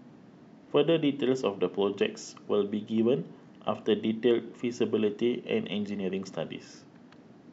further details of the projects will be given after detailed feasibility and engineering studies